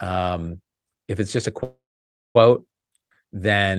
um, if it's just a quote, then